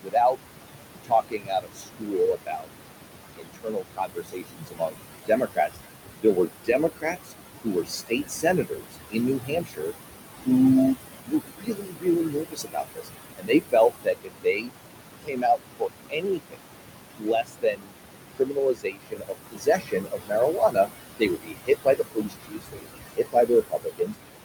without talking out of school about internal conversations among Democrats, there were Democrats who were state senators in New Hampshire who were really, really nervous about this. And they felt that if they came out for anything less than criminalization of possession of marijuana, they would be hit by the police chiefs, they would be hit by the Republicans, and it would